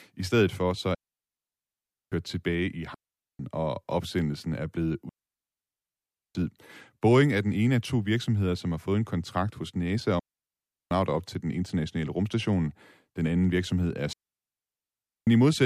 I stedet for så er kørt tilbage i hangaren, og opsendelsen er blevet tid. Boeing er den ene af to virksomheder, som har fået en kontrakt hos NASA om astronauter op til den internationale rumstation. Den anden virksomhed er men i modsætning